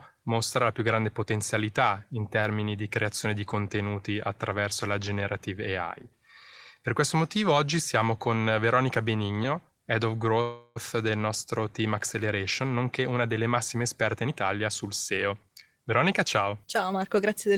mostra la più grande potenzialità in termini di creazione di contenuti attraverso la generative AI. Per questo motivo oggi siamo con Veronica Benigno, Head of Growth del nostro team Acceleration, nonché una delle massime esperte in Italia sul SEO. Veronica, ciao. Ciao Marco, grazie